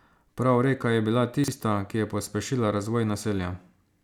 Prav reka je bila tista, ki je pospešila razvoj naselja.